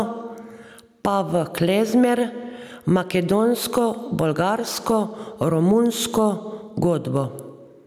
pa v klezmer, makedonsko, bolgarsko, romunsko godbo ...